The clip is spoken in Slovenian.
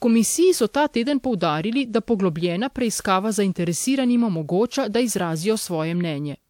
komisiji so ta teden poudarili, da poglobljena preiskava zainteresiranim omogoča, da izrazijo svoje mnenje.